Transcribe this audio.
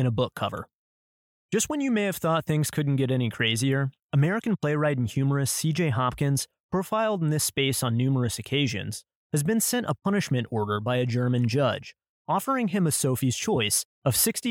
and a book cover. Just when you may have thought things couldn't get any crazier, American playwright and humorist C.J. Hopkins, profiled in this space on numerous occasions, has been sent a punishment order by a German judge offering him a Sophie's choice of 60